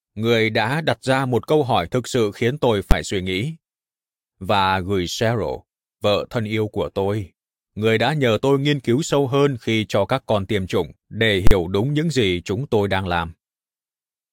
người đã đặt ra một câu hỏi thực sự khiến tôi phải suy nghĩ. Và gửi Cheryl, vợ thân yêu của tôi, người đã nhờ tôi nghiên cứu sâu hơn khi cho các con tiêm chủng để hiểu đúng những gì chúng tôi đang làm.